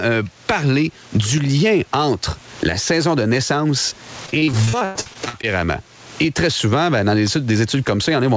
euh, parlé du lien entre la saison de naissance et votre tempérament. Et très souvent, ben, dans des études comme ça, il y en a qui vont